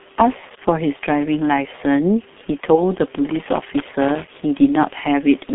asked for his driving licence he told the police officer he did not have it